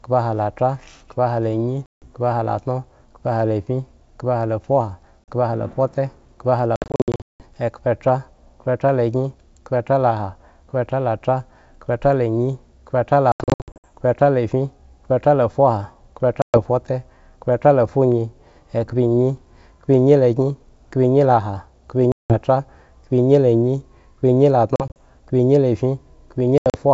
khpoeha la tra, khpoeha la anyi, khpoeha la ha, khpoeha la tra, khpoeha la anyi, khpoeha la tro, khipo ehala fin, khpoeha la anyi, khpoeha la tro, khipo eha la fin, khpoeha la fuha, khpoeha la fute, khpoeha la funyi, ekpoetra la anyi, khpoetra la kyin, khpoe la ha, khpoetr la tra, khpoetra la armi, khpoetra la tno, khpoetra la fin, khpoetra la fuha, khpoetra fute, khpoe a funyi ekpo enyi, khpoenyi la kyin, khpoenyi la ha, khpoenyi tra, khpoenyi la anyi, khpoe enyi la tra, khpoeyi lafin, khpoenyi la fuha,